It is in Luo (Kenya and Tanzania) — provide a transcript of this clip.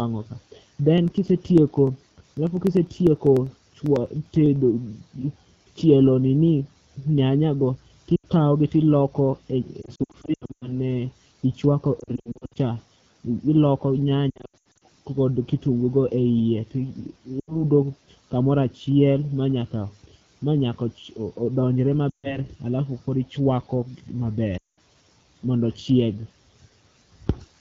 wang'o ka. Then kisetieko alafu kisetieko chwa tedo chielo nini nyanyago tikawogi to ikawogi to iloko e sufuria mane ichwake ring'o cha. Iloko nyanya kod kitubgugo eiye to irudo kamoro achiel manyaka manyaka odonjre maber alafu koro ichuako maber mondo ochieg.